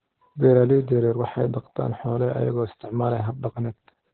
Beeralayda yaryar waxay dhaqdaan xoolaha iyagoo isticmaalaya hab-dhaqameed.